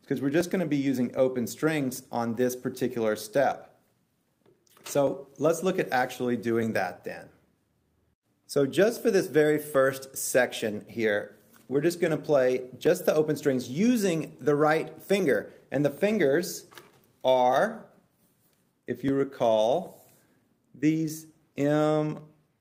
because we're just going to be using open strings on this particular step. So let's look at actually doing that then. So just for this very first section here, we're just going to play just the open strings using the right finger. And the fingers are, if you recall, these M